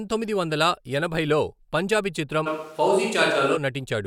పంతొమ్మిది వందల ఎనభైలో పంజాబీ చిత్రం ఫౌజీ చాచాలో నటించాడు.